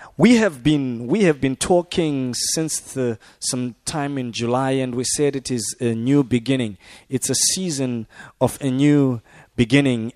We have been we have been talking since the, some time in July and we said it is a new beginning. It's a season of a new beginning